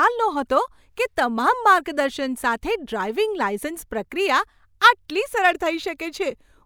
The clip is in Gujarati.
ખ્યાલ નહોતો કે તમામ માર્ગદર્શન સાથે ડ્રાઈવિંગ લાઈસન્સ પ્રક્રિયા આટલી સરળ થઈ શકે છે.